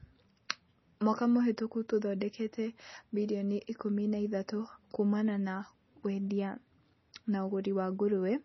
mwaka mũhĩtũku tũthondekete mirioni ikũmi na ithatũ, kumana na wendia na ũgũri wa ngũrũwe,